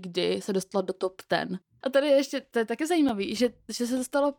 kdy se dostal do top 10. A tady ještě, to je taky zajímavý, že, že se dostalo